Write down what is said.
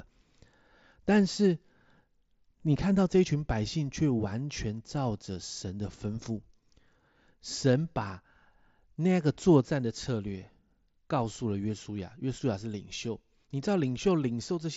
但是你看到这群百姓却完全照着神的吩咐，神把那个作战的策略告诉了约书亚，约书亚是领袖。你知道领袖领受这